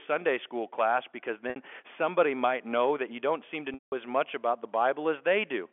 Sunday school class because then somebody might know that you don't seem to as much about the Bible as they do.